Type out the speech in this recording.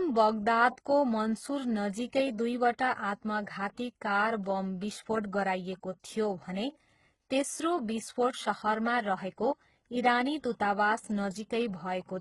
बगदादको Mansour नजिकै दुईवटा आत्मघाती कार बम विस्फोट गराइएको थियो भने तेस्रो विस्फोट सहरमा रहेको इरानी दूतावास नजिकै भएको